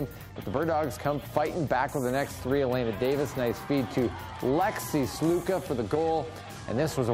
but the Bird Dogs come fighting back with the next three. Elena Davis, nice feed to Lexi Sluka for the goal. And this was a